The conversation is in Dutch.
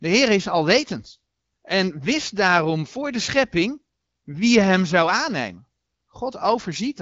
De Heer is alwetend en wist daarom voor de schepping wie hem zou aannemen. God overziet